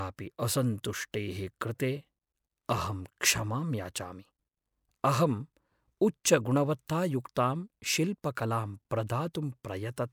असन्तुष्टेः कृते अहं क्षमां याचामि, अहं उच्चगुणवत्तायुक्तां शिल्पकलां प्रदातुं प्रयतते।